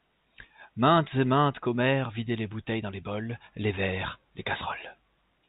Maintes et maintes commères vidaient les bouteilles dans les bols, les verres, les casseroles.